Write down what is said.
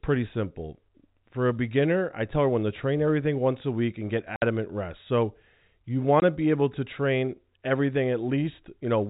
pretty simple. For a beginner, I tell everyone to train everything once a week and get adamant rest. So you want to be able to train everything at least, you know,